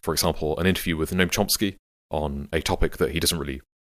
for example, an interview with Noam Chomsky on a topic that he doesn't really